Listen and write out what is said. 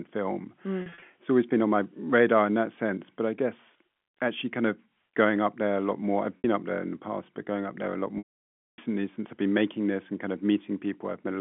and film. Mm. It's always been on my radar in that sense. But I guess actually kind of going up there a lot more. I've been up there in the past, but going up there a lot more recently since I've been making this and kind of meeting people. I've met a